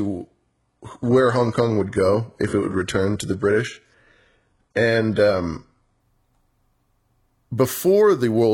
to where Hong Kong would go if it would return to the British, and um, before the World